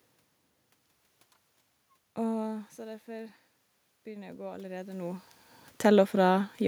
og Så derfor begynner jeg å gå allerede nå, til og fra